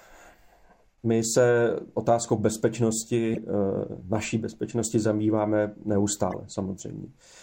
my se otázkou bezpečnosti, uh, naší bezpečnosti zamýváme neustále samozřejmě.